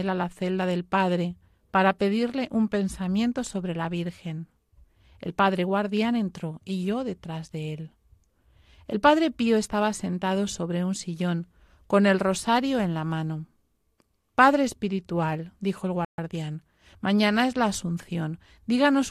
él a la celda del Padre para pedirle un pensamiento sobre la Virgen. El Padre Guardián entró y yo detrás de él. El Padre Pío estaba sentado sobre un sillón, con el rosario en la mano. Padre espiritual, dijo el guardián, mañana es la Asunción, díganos